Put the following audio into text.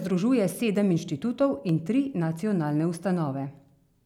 združuje sedem inštitutov in tri nacionalne ustanove.